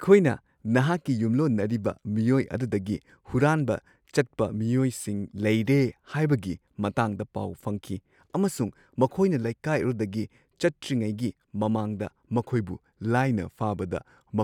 ꯑꯩꯈꯣꯏꯅ ꯅꯍꯥꯛꯀꯤ ꯌꯨꯝꯂꯣꯟꯅꯔꯤꯕ ꯃꯤꯑꯣꯏ ꯑꯗꯨꯗꯒꯤ ꯍꯨꯔꯥꯟꯕ ꯆꯠꯄ ꯃꯤꯑꯣꯏꯁꯤꯡ ꯂꯩꯔꯦ ꯍꯥꯏꯕꯒꯤ ꯃꯇꯥꯡꯗ ꯄꯥꯎ ꯐꯪꯈꯤ ꯑꯃꯁꯨꯡ ꯃꯈꯣꯏꯅ ꯂꯩꯀꯥꯏ ꯑꯗꯨꯗꯒꯤ ꯆꯠꯇ꯭ꯔꯤꯉꯩꯒꯤ ꯃꯃꯥꯡꯗ ꯃꯈꯣꯏꯕꯨ ꯂꯥꯏꯅ ꯐꯥꯕꯗ